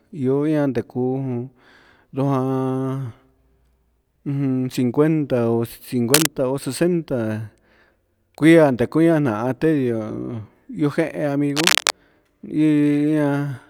ihona chikuu, lojan ujun cincuenta ho cincuenta ho secenta kuiña nikuña naté'e ndi'ó ndiojen amigo njiña